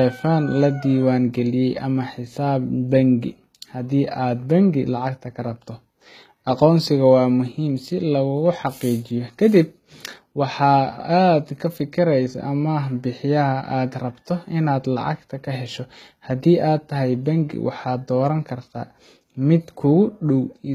taleefan la diiwaan geliyay ama xisaab bangi haddii aad bangi lacagta ka rabto. Aqoonsigaaga waa muhiim si laguugu xaqiijiyo. Kadib, waa in aad ka fiirsato amaah bixiyaha aad rabto inaad lacagta ka hesho. Haddii ay tahay bangi, waxaad dooran kartaa mid kuugu dhow ama